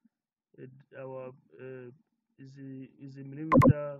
uh, our uh, is a is a millimeter